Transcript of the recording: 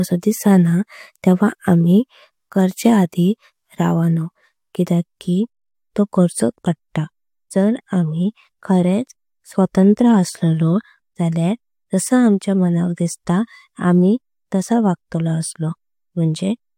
दिसाना तेव्हा आमी कर्च्य। आधी रावणो कितेक की तो खर्चोत पडता जर आमी। खरेच स्वतंत्र असलो लो झाला म्हणजेच। सगळे लोक